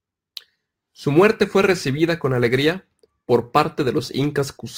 Su muerte fue recibida con alegría por parte de los incas